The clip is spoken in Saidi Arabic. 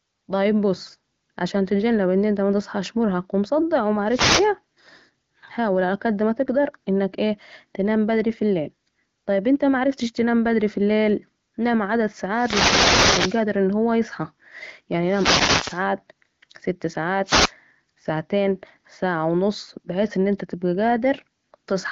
طايب بص ، علشان تتجنب أن أنت متصحاش مرهق و مصدع و معرفش أية ، حاول على كد متقدر انك ايه تنام بدري في الليل ، طيب أنت معرفتش تنام بدري في الليل نام عدد ساعات يخلي جسمك قادر ان هو يحصي يعني نام اربع ساعات ست ساعات ساعتين ساعه و نص بحيث أن أنت تبقي قادر تصحي